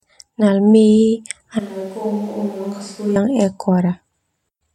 Nalme ana gonggong no ana kasih goyang ekor.